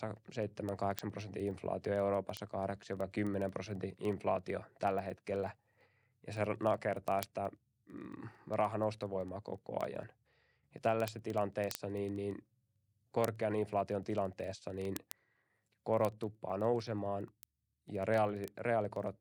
7-8 prosentin inflaatio, Euroopassa 8-10 prosentin inflaatio tällä hetkellä. Ja se nakertaa sitä mm, rahan ostovoimaa koko ajan. Ja tällaisessa tilanteessa, niin, niin korkean inflaation tilanteessa, niin korot tuppaa nousemaan ja reaali, reaalikorot